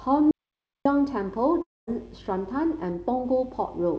Hong Jiong Temple Jalan Srantan and Punggol Port Road